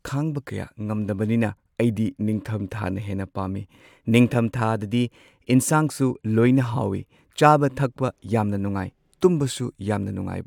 ꯈꯥꯡꯕ ꯀꯌꯥ ꯉꯝꯗꯕꯅꯤꯅ ꯑꯩꯗꯤ ꯅꯤꯡꯊꯝꯊꯥꯅ ꯍꯦꯟꯅ ꯄꯥꯝꯃꯤ꯫ ꯅꯤꯡꯊꯝꯊꯥꯗꯗꯤ ꯏꯟꯁꯥꯡꯁꯨ ꯂꯣꯏꯅ ꯍꯥꯎꯏ ꯆꯥꯕ ꯊꯛꯄ ꯌꯥꯝꯅ ꯅꯨꯡꯉꯥꯏ ꯇꯨꯝꯕꯁꯨ ꯌꯥꯝꯅ ꯅꯨꯡꯉꯥꯏꯕ